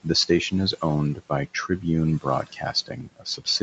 The station is owned by Tribune Broadcasting, a